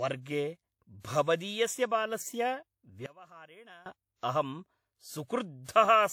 वर्गे भवदीयस्य बालस्य व्यवहारेण अहं सुक्रुद्धः